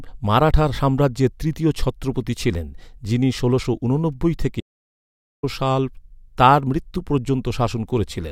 মারাঠা সাম্রাজ্যের তৃতীয় ছত্রপতি ছিলেন, যিনি ষোলোশো ঊননব্বই থেকে সালে তাঁর মৃত্যু পর্যন্ত শাসন করেছিলেন।